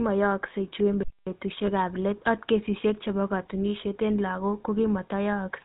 kimakoyooksek chu eng betushek kap let ot kesishek chebo kotunishet en lagok kokimotoyoosek